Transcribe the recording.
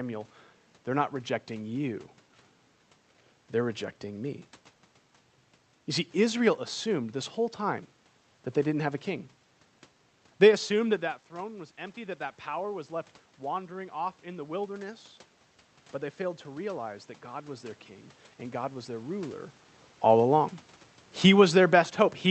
Samuel, They're not rejecting you, they're rejecting me. You see, Israel assumed this whole time that they didn't have a king. They assumed that that throne was empty, that that power was left wandering off in the wilderness, but they failed to realize that God was their king and God was their ruler all along. He was their best hope. He